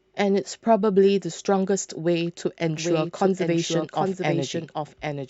and it's probably the strongest way to ensure conservation of energy